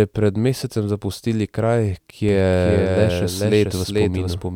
pred mesecem zapustili kraj, ki je le še sled v spominu.